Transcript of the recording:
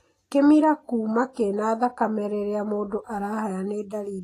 Kĩmira kũuma kĩna thakame rĩria mũndu arahaya nĩ ndariri